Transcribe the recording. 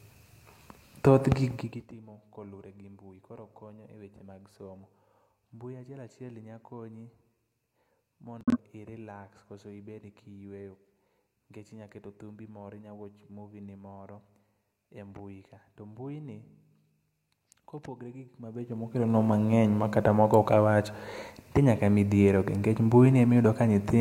Thoth gigi itimo koluwore gi mbui. Koro konyo e weche mag somo. Mbui achiel achiel ni nya konyi mondo i relax koso ibed gi yueyo. Nikech inyaketo dhumbi moro, inya watch movie ni moro e mbui ka. To mbui ni, kopogore gi gik mabecho mokelo nwa mang'eny ma kata moko okawacho, nitie nyaka midhiero ge. Nikech mbui ni ema iyudo ka nyithindo